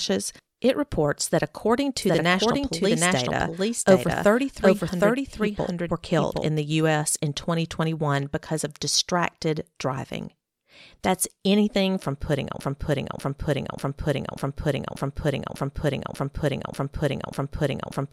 crashes, it reports that according to the national police data, over 3,300 people were killed in the U.S. in 2021 because of distracted driving. That's anything from putting on